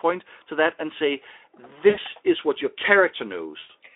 point to that and say, this is what your character knows.